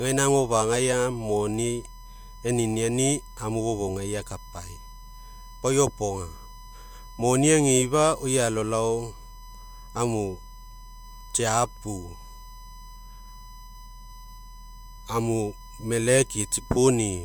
gaina agofagai aga moni eniniani, amu fofougai akapai. Pau iopoga, moni age ageifa oi alolao amu tsiapu amu meleki tsipuni